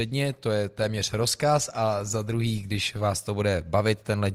předně, to je téměř rozkaz a za druhý, když vás to bude bavit tenhle